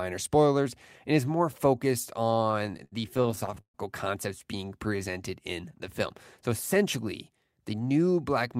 minor spoilers and is more focused on the philosophical concepts being presented in the film. So essentially, the new Black